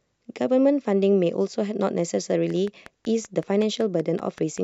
government funding may also not necessarily ease the financial burden of raising